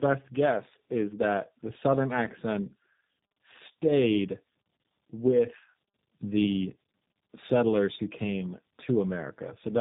best guess is that the southern accent stayed with the settlers who came to america so